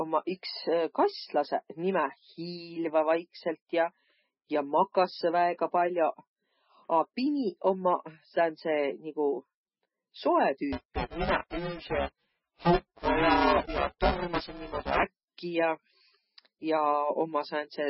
ommaq iks kas'lasõq. Nimäq hiil'vaq vaiksõlt ja. Ja makassõq väega pall'o. A piniq ommaq sääntseq niguq soe tüüpi et nimäq üüse haukvaq ja ja tormasõq niimoodu äkki ja. Ja ommaq sääntseq